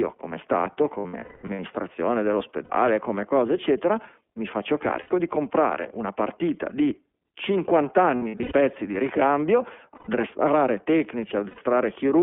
io come Stato, come amministrazione dell'ospedale, come cosa, eccetera, mi faccio carico di comprare una partita di 50 anni di pezzi di ricambio, addestrare tecnici, addestrare chirurghi,